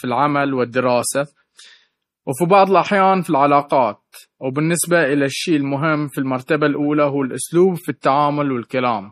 العمل والدراسة وفي بعض الأحيان في العلاقات. وبالنسبة الي الشيئ المهم في المرتبة الأولى هو الأسلوب في التعامل والكلام